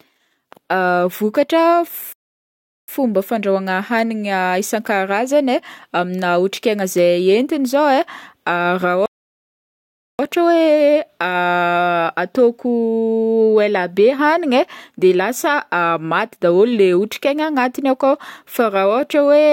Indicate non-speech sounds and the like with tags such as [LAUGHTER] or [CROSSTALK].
[HESITATION] Vokatra fomba fandrahoagna hagniny isan-karazagny e amina otrik'aigny ze entigny zao e, raha ôhatra hoe [HESITATION] atôko elabe hagniny de lasa [HESITATION] maty daholo otrik'aigny agnatiny akao fa raha ôhatra [HESITATION] hoe